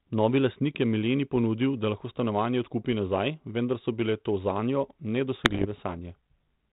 Novi lastnik je Mileni ponudil, da lahko stanovanje odkupi nazaj, vendar so bile to zanjo nedosegljive sanje.